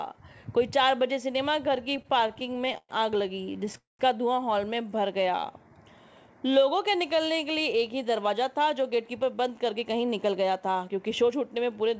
कोई चार बजे सिनेमा घर की पार्किंग में आग लगी जिसका धुआं हॉल में भर गया लोगों के निकलने के लिए एक ही दरवाज़ा था जो गेटकीपर बंद करके कहीं निकल गया था क्योंकि शो छूटने में पूरे